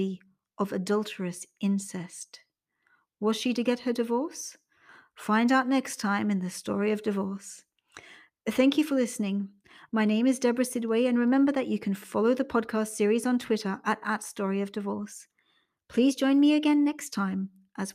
of adulterous incest. Was she to get her divorce? Find out next time in the story of divorce. Thank you for listening. My name is Deborah Sidway, and remember that you can follow the podcast series on Twitter at, at Story of Divorce. Please join me again next time as